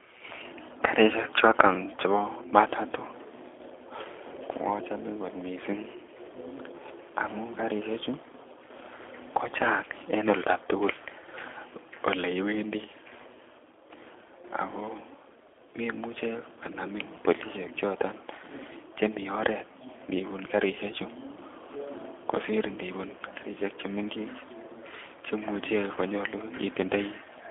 Karisiek choton chebo matato achome kot mising amun karisyechu kochang en oldo tugul Ole iwendi ako memuche konamin polisiek choto chemi oret ndibun karisyechu kosir ndibun karisiek chemengech Che imuche konyolu itindoi